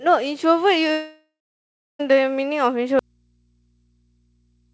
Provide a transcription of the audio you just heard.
no introvert you the meaning of introver